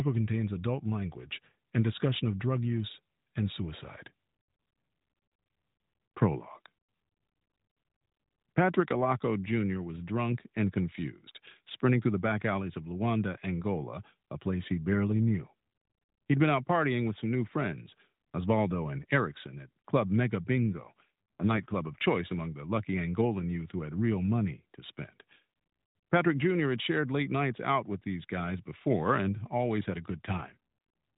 article contains adult language and discussion of drug use and suicide. Prologue Patrick Alaco Jr. was drunk and confused, sprinting through the back alleys of Luanda, Angola, a place he barely knew. He'd been out partying with some new friends, Osvaldo and Erickson, at Club Mega Bingo, a nightclub of choice among the lucky Angolan youth who had real money to spend. Patrick Jr. had shared late nights out with these guys before and always had a good time.